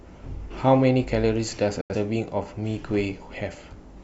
How Many Calories Does A Serving of Mui Kee Have